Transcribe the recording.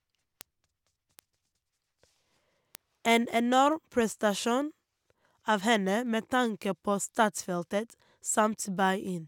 En enorm prestasjon av henne med tanke på startfeltet samt buy in.